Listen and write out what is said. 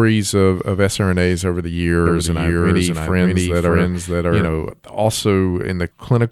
of, of srnas over the years and i have many friends that are you know also in the clinical